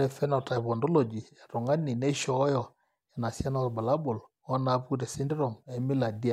phenotype ontology etung'ani neishooyo enasiana oorbulabul onaapuku tesindirom eMiller